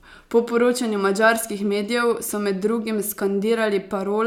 Po poročanju madžarskih medijev so med drugim skandirali parole,